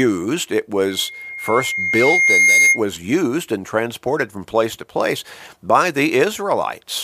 used. It was first built and then it was used and transported from place to place by the Israelites.